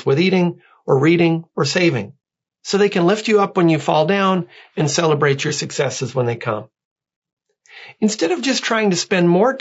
with eating or reading or saving? so they can lift you up when you fall down and celebrate your successes when they come. Instead of just trying to spend more